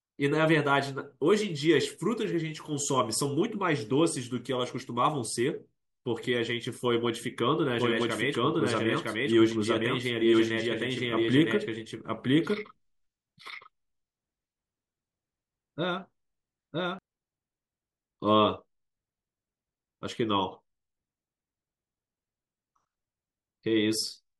e na verdade, na- hoje em dia, as frutas que a gente consome são muito mais doces do que elas costumavam ser, porque a gente foi modificando, né, geneticamente, com cruzamento, e hoje em dia até engenharia genética a gente aplica. É. Ó, acho que não. Que isso.